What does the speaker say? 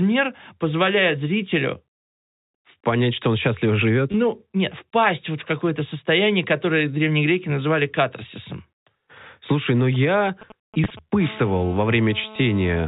размер позволяет зрителю понять, что он счастливо живет? Ну, нет, впасть вот в какое-то состояние, которое древние греки называли катарсисом. Слушай, но я испытывал во время чтения